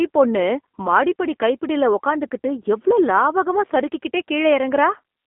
பொண்ணு, மாடிப்படி கைப்பிடில உக்காந்துகிட்டு எவ்ளோ லாவகமா சறுக்கிட்டே கீழ எறங்குறா...